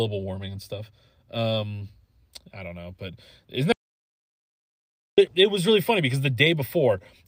global warming and stuff. Um, I don't know, but isn't that li- it was really funny because the day before,